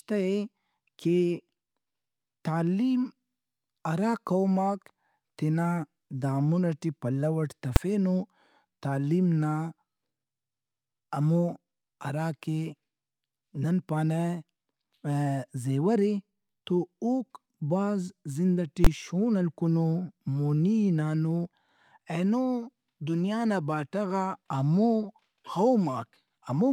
اے کہ تعلیم ہرا قوماک تینا دامن ئٹی، پلّو ئٹی تفینوتعلیم نا ہمو ہراکہ نن پانہ زیور اے تو اوک بھاز زند ئٹے شون ہلکنو، مونی ہِنانو۔ اینو دنیا نا باٹغ آہمو قوماک ہمو